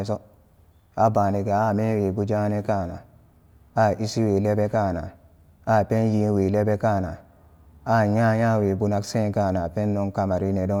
a baniya a memwebu jaanan kana a ishi we laban kaana a penyenwe leban kaana a nyanya we bu nak sinkaana pendon kamari pnedon